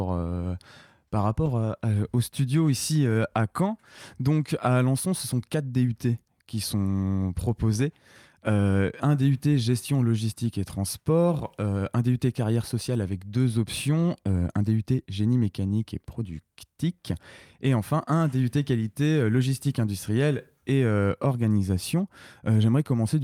par rapport au studio ici à Caen. Donc à Alençon, ce sont 4 DUT qui sont proposés. Euh, un DUT gestion logistique et transport, euh, un DUT carrière sociale avec deux options, euh, un DUT génie mécanique et productique, et enfin un DUT qualité logistique industrielle et organisation. J'aimerais commencer